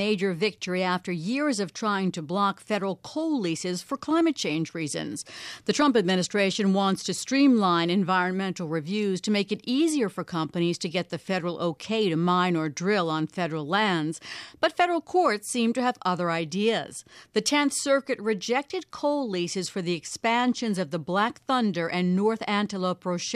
major victory after years of trying to block federal coal leases for climate change reasons. The Trump administration wants to streamline environmental reviews to make it easier for companies to get the federal okay to mine or drill on federal lands. But federal courts seem to have other ideas. The 10th Circuit rejected coal leases for the expansions of the Black Thunder and North Antelope Rochelle